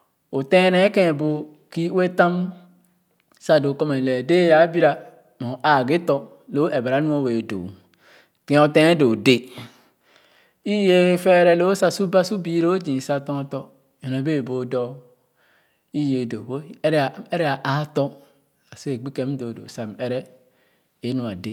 o tèn nee kèn boo sa kii ue tam sa doo kɔ mɛ lɛɛ dɛɛ a bira mɛ o aa ghe tɔ̃ lu ɛrɛ ba nu wɛɛ doo kèn o tèn doo dé i ye fɛɛrɛ lo sa su ba sa su bii loo sa tɔn tɔ̃ nyorbee boo dɔ̃r i yii doo wo ɛrɛ i ɛrɛ ãã tɔ̃ sa si wɛɛ gbi kèn m doo doo sa m ɛrɛ é nu a dé